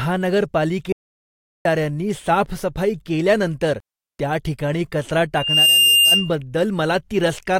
महानगरपालिकेच्या कर्मचाऱ्यांनी साफसफाई केल्यानंतर त्या ठिकाणी कचरा टाकणाऱ्या लोकांबद्दल मला तिरस्कार